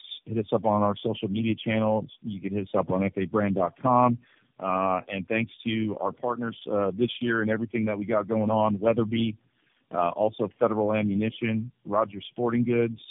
Hit us up on our social media channels. You can hit us up on fabrand.com. Uh, and thanks to our partners uh, this year and everything that we got going on, Weatherby, uh, also Federal Ammunition, Rogers Sporting Goods,